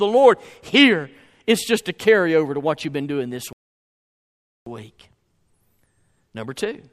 the Lord, here it's just a carryover to what you've been doing this week. Number two,